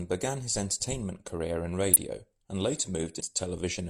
began his entertainment career in radio, and later moved into television